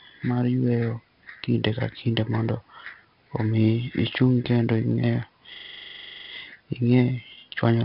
mar yueyo kinde ka kinde mondo omi ichung' kendo igeng' chwanyruok